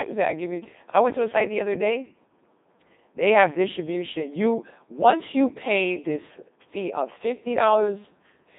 can say I give you I went to a site the other day. They have distribution. You once you pay this fee of $50